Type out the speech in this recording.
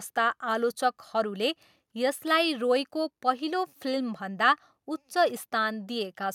जस्ता आलोचकहरूले यसलाई रोयको पहिलो फिल्मभन्दा उच्च स्थान दिएका